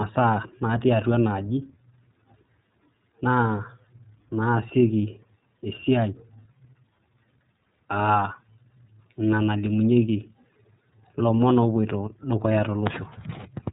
masaa natii atua enaa aji naa inaasieki esiai aa ina nalimunyieki ilomon opito dukuya tolosho.